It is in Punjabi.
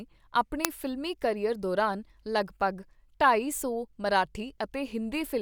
ਆਪਣੇ ਫ਼ਿਲਮੀ ਕਰੀਅਰ ਦੌਰਾਨ ਲਗਭਗ ਢਾਈ ਸੌ ਮਰਾਠੀ ਅਤੇ ਹਿੰਦੀ